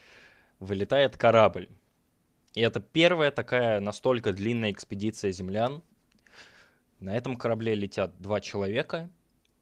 вылетает корабль. И это первая такая настолько длинная экспедиция землян. На этом корабле летят два человека